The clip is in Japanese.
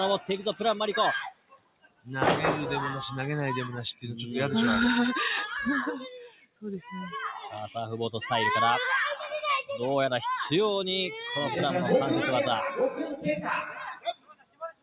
上っていくぞプランマリコ投げるでもなし投げないでもなしっていうのちょっと嫌でしょそうですねさあサーフボードスタイルからどうやら必要にこのプランの関節技